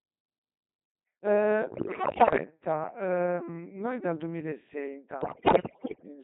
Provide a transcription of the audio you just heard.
Ehm, aspetta, ehm, noi dal 2006 intanto, quindi